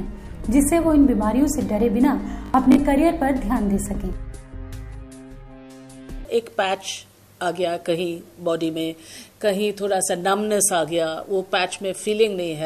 जिससे वो इन बीमारियों से डरे बिना अपने करियर पर ध्यान दे सकें एक पैच आ गया कहीं बॉडी में कहीं थोड़ा सा नमनेस आ गया वो पैच में फीलिंग नहीं